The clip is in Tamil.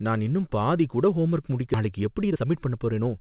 நான் இன்னும் பாதி கூட ஹோம்வொர்க் முடிக்கல, நாளைக்கு எப்படி இத சப்மிட் பண்ணப் போறேனோ!